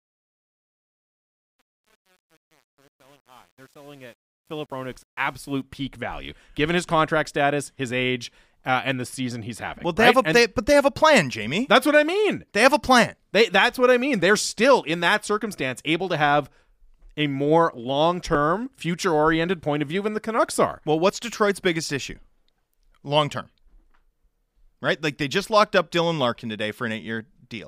to sell high on a player. Like there's a very, very good chance they're selling high. They're selling at Filip Hronek's absolute peak value, given his contract status, his age, uh, and the season he's having. Well, they right? have a and they, but they have a plan, Jamie. That's what I mean. They have a plan. They that's what I mean. They're still in that circumstance able to have a more long-term, future-oriented point of view than the Canucks are. Well, what's Detroit's biggest issue? Long term. Right? Like they just locked up Dylan Larkin today for an 8-year deal.